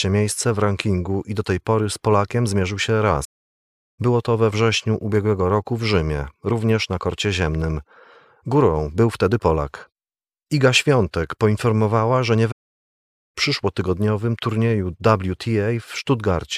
miejsce w rankingu i do tej pory z Polakiem zmierzył się raz. Było to we wrześniu ubiegłego roku w Rzymie, również na korcie ziemnym. Górą był wtedy Polak. Iga Świątek poinformowała, że nie przyszłotygodniowym turnieju WTA w Stuttgarcie.